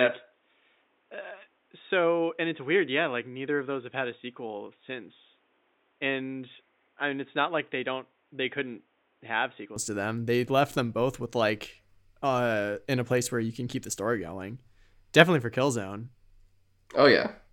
like yeah. uh, so and it's weird, yeah, like neither of those have had a sequel since. And I mean it's not like they don't they couldn't have sequels to them. They left them both with like uh in a place where you can keep the story going. Definitely for Killzone. Oh yeah.